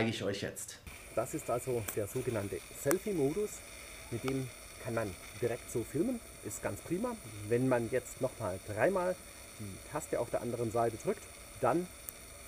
ich euch jetzt das ist also der sogenannte Selfie-Modus, mit dem kann man direkt so filmen, ist ganz prima. Wenn man jetzt nochmal dreimal die Taste auf der anderen Seite drückt, dann